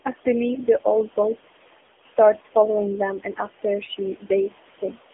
As they leave the old boat starts following them and after she waves sink.